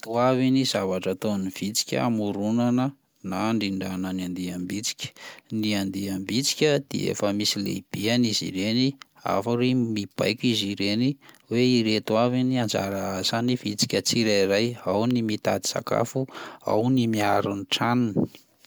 Ireto avy ny zavatra ataon'ny vitsika hamoronana na handrindrana ny andiam-bitsika: ny andiam-bitsika dia efa misy lehibeany izy ireny mibaiko izy ireny hoe ireto avy ny anjara asan'ny vitsika tsirairay, ao ny mitady sakafo, ao ny miaro ny tranony.